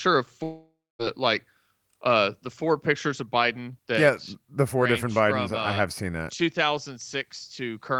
of four the like uh the four pictures of Biden? That yeah, the four different Bidens. From, uh, I have seen that. 2006 to current.